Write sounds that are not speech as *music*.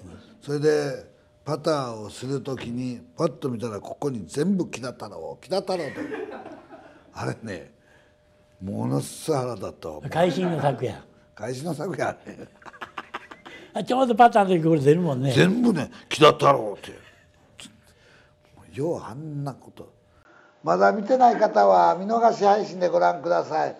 う、それでパターをする時にパッと見たらここに全部「木田太郎木田太郎」とあれねものすごい腹だとた会心の策や会心の策や *laughs* あれちょうどパターの時これ出るもんね全部ね「木田太郎」ってようあんなことまだ見てない方は見逃し配信でご覧ください